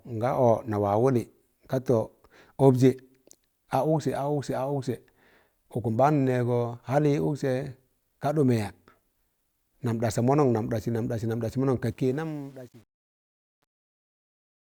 nga ọ na wa wụlị ka tọ ọbjẹ a ụksẹ a ụksẹ a ụksẹ, ụkụm baan n'nẹgọ hali ụksẹ ka ɗụmẹ ya? nam ɗasa mọnọn nam ɗasị nam ɗasị mọnọn ka kẹ' nam ɗasị ka pọd yọgọ, nam